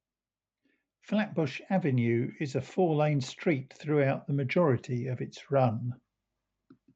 Flatbush Avenue is a four-lane street throughout the majority of its run.